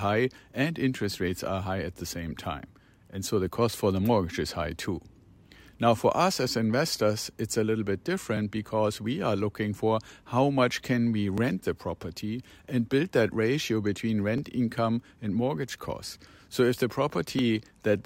high, and interest rates are high at the same time and so the cost for the mortgage is high too. Now, for us as investors, it's a little bit different because we are looking for how much can we rent the property and build that ratio between rent income and mortgage costs. So, if the property that